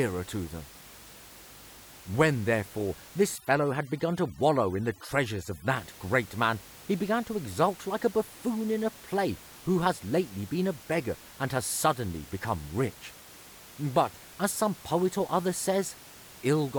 dearer to them. When, therefore, this fellow had begun to wallow in the treasures of that great man, he began to exult like a buffoon in a play who has lately been a beggar and has suddenly become rich. But, as some poet or other says, ill